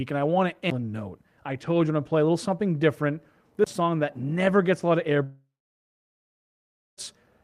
and I want to Halen note. I told you I'm going to play a little something different. This song that never gets a lot of airplay, minutes